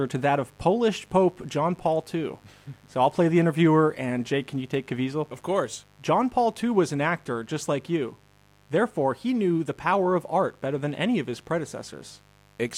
to that of Polish Pope John Paul II. so I'll play the interviewer, and Jake, can you take Kawizow? Of course. John Paul II was an actor just like you. Therefore, he knew the power of art better than any of his predecessors.